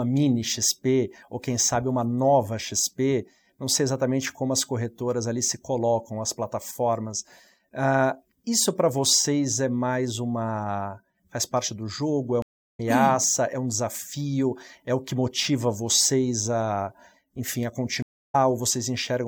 mini XP, ou quem sabe uma nova XP não sei exatamente como as corretoras ali se colocam, as plataformas. Uh, isso para vocês é mais uma. faz parte do jogo, é ameaça, hum. é um desafio, é o que motiva vocês a, enfim, a continuar, ou vocês enxergam